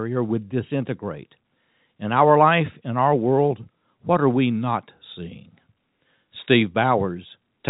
barrier would disintegrate. In our life, in our world, what are we not seeing? Steve Bowers,